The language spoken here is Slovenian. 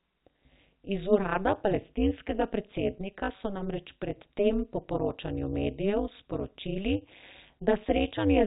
Iz urada palestinskega predsednika so namreč pred tem po poročanju medijev sporočili, da srečanje